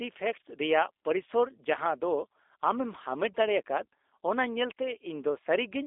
artefacts ᱨᱮᱭᱟᱜ ᱯᱚᱨᱤᱥᱚᱨ ᱡᱟᱦᱟᱸ ᱫᱚ ᱟᱢᱮᱢ ᱦᱟᱢᱮᱴ ᱫᱟᱲᱮᱭᱟᱠᱟᱫ ᱚᱱᱟ ᱧᱮᱞᱛᱮ ᱤᱧ ᱫᱚ ᱥᱟᱹᱨᱤ ᱜᱮᱧ